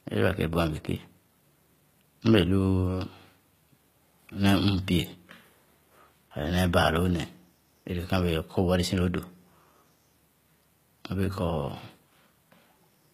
aba kèrè bueh beke. e ̄ wèè lu´u néé mm̄pie ne ne̍e̍ baa lo̍o̍ ne̍e̍. ē dōō kēn